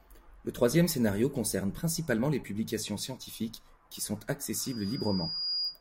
Le troisième scénario concerne principalement les publications scientifiques, qui sont accessibles librement.